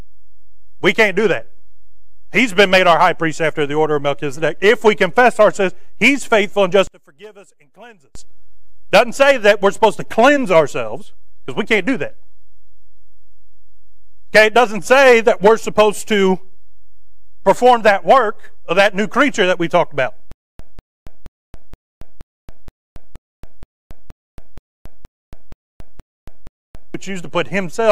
We can't do that. He's been made our high priest after the order of Melchizedek. If we confess our sins, he's faithful and just to forgive us and cleanse us. Doesn't say that we're supposed to cleanse ourselves, because we can't do that. Okay, it doesn't say that we're supposed to perform that work of that new creature that we talked about. would choose to put himself